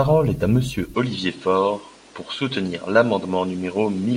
parole est à Monsieur Olivier Faure, pour soutenir l’amendement numéro mille